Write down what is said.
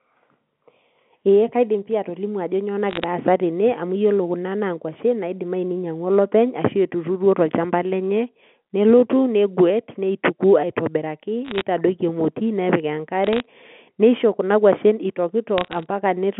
Eeh kaidim pii atolimu ajo kanyoo nagiraasa tene amu iyiolo kuna naa nkuashin naidimayu neinyang'ua olopeny ashu etuturuo tolchamba lenye nelotu neguet neituku aitobiraki neitadoiki emoti nepik enkare, neisho kuna kuashin eitokitok ampaka neitoru